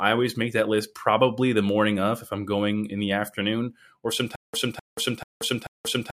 I always make that list probably the morning of if I'm going in the afternoon or sometimes